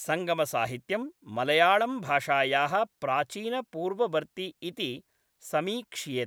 संगमसाहित्यं मळयाळंभाषायाः प्राचीनपूर्ववर्ति इति समीक्ष्येत।